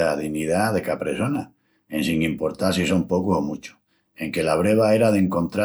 la dinidá de ca pressona, en sin importal si son pocus o muchus. Enque la breva era d'encontral